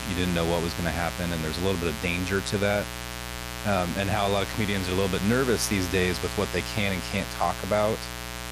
you didn't know what was going to happen, and there's a little bit of danger to that, um, and how a lot of comedians are a little bit nervous these days with what they can and can't talk about,